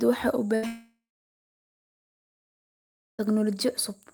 waxay u baahan teknoolojiyadda cusub.